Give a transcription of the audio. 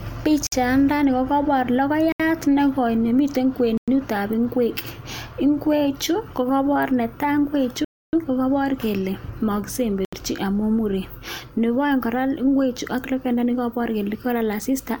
Pichayandani kokabor lokoyat nekoi nemiten kwenutab ngwek. Ngwechu kokabor netai ngwechu kokabor kole muren nebo aeng kora ngwechu ak lokoyandani kabor kele ngolal asista